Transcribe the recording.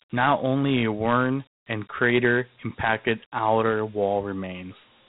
Now only a worn and crater-impacted outer wall remains.